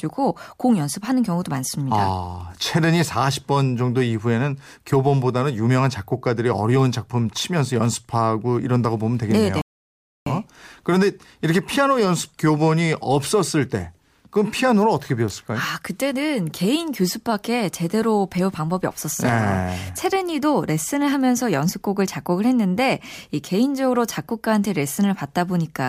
곡 연습하는 경우도 많습니다. 아, 체르니 40번 정도 이후에는 교본보다는 유명한 작곡가들이 어려운 작품 치면서 연습하고 이런다고 보면 되겠네요. 네네. 네. 그런데 이렇게 피아노 연습 교본이 없었을 때 그럼 피아노를 어떻게 배웠을까요? 아, 그때는 개인 교습밖에 제대로 배울 방법이 없었어요. 네. 체르니도 레슨을 하면서 연습곡을 작곡을 했는데 이 개인적으로 작곡가한테 레슨을 받다 보니까